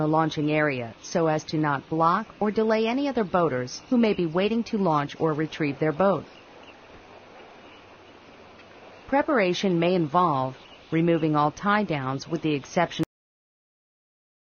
the launching area so as to not block or delay any other boaters who may be waiting to launch or retrieve their boat. Preparation may involve removing all tie downs with the exception